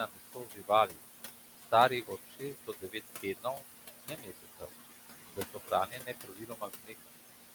meso živali, starih od šest do devet tednov, ne mesecev, in da so hranjene praviloma z mlekom.